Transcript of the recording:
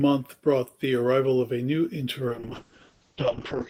month, brought the arrival of a new Interim, Don Purkey.